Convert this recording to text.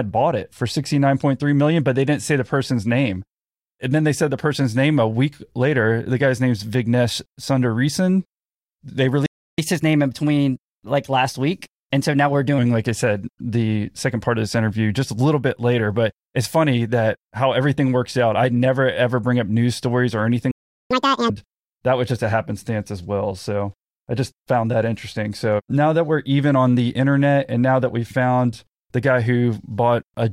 had bought it for 69.3 million, but they didn't say the person's name. And then they said the person's name a week later. The guy's name's Vignesh Sundaresan. They released his name in between like last week. And so now we're doing, like I said, the second part of this interview just a little bit later. But it's funny that how everything works out. I never ever bring up news stories or anything like that. And that was just a happenstance as well. So I just found that interesting. So now that we're even on the internet and now that we found the guy who bought a